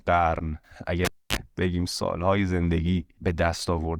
قرن اگر بگیم سالهای زندگی به دست آوردم